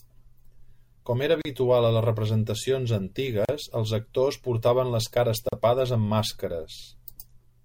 Com era habitual a les representacions antigues, els actors portaven les cares tapades amb màscares.